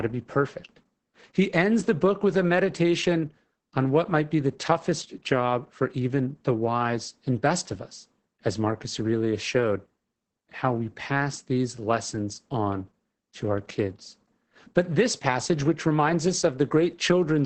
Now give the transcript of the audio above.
to Be Perfect. He ends the book with a meditation on what might be the toughest job for even the wise and best of us, as Marcus Aurelius showed, how we pass these lessons on to our kids. But this passage, which reminds us of the great children's